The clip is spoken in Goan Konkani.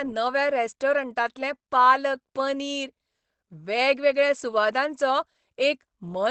नव्या रेस्टॉरंटांतलें पालक पनीर. वेगवेगळ्या सुवादांचो एक